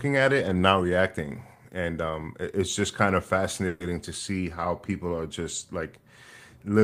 at it and not reacting. And um, it's just kind of fascinating to see how people are just like live